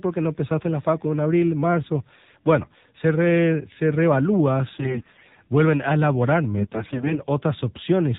Porque no empezaste en la facu en abril, marzo. Bueno, se, se reevalúa, se vuelven a elaborar metas, se ven otras opciones,